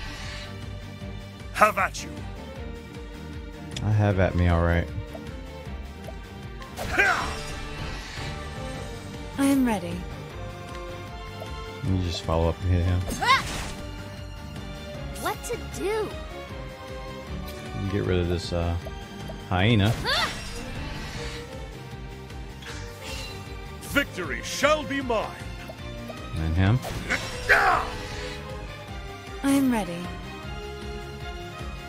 Have at you. I have at me, all right. I am ready. You just follow up and hit him. What to do? Get rid of this uh, hyena. victory shall be mine. And him? I am ready.